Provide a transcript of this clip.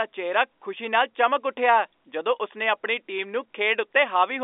ਚਿਹਰਾ ਖੁਸ਼ੀ ਨਾਲ ਚਮਕ ਉੱਠਿਆ ਜਦੋਂ ਉਸਨੇ ਆਪਣੀ ਟੀਮ ਨੂੰ ਖੇਡ ਉੱਤੇ ਹਾਵੀ